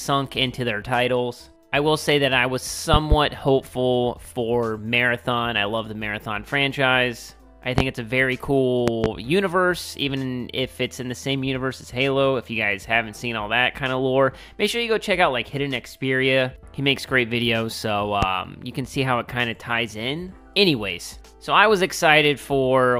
sunk into their titles. I will say that I was somewhat hopeful for Marathon. I love the Marathon franchise. I think it's a very cool universe, even if it's in the same universe as Halo. If you guys haven't seen all that kind of lore, make sure you go check out like Hidden Xperia. He makes great videos, so um, you can see how it kind of ties in. Anyways, so I was excited for